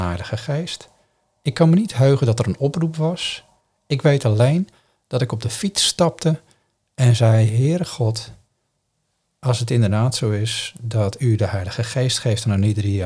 de Heilige Geest. Ik kan me niet heugen dat er een oproep was. Ik weet alleen dat ik op de fiets stapte en zei: Heere God, als het inderdaad zo is dat u de Heilige Geest geeft en aan iedereen